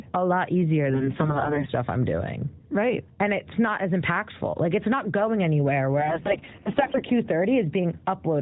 a lot easier than some of the other stuff i'm doing right and it's not as impactful like it's not going anywhere whereas like the stuff for q30 is being uploaded